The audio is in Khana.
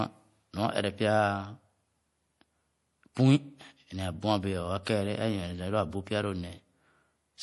nɔ a' ere pya pu'in or abu'abe͂e͂ or akeere è nyornee dɛmɛ lõ abõh pya lõ néé.